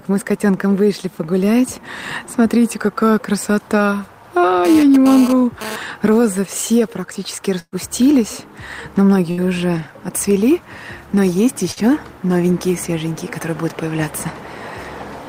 мы с котенком вышли погулять. Смотрите, какая красота а, я не могу. Розы все практически распустились, но многие уже отцвели, но есть еще новенькие, свеженькие, которые будут появляться.